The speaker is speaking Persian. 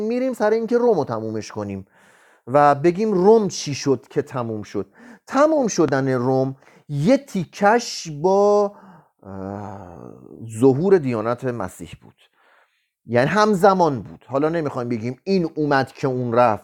میریم سر اینکه روم رو تمومش کنیم و بگیم روم چی شد که تموم شد تموم شدن روم یه تیکش با ظهور دیانت مسیح بود یعنی همزمان بود حالا نمیخوایم بگیم این اومد که اون رفت